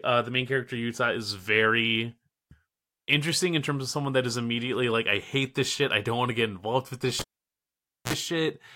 uh the main character Yuta is very interesting in terms of someone that is immediately like, I hate this shit. I don't want to get involved with this this shit.